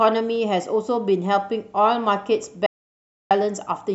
economy has also been helping oil markets back balance after